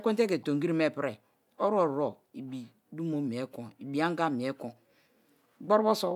ekwente ke̱ tomikiri me̱ mi̱e̱ ko̱n ibi anga mi̱e̱ kongborubo so̱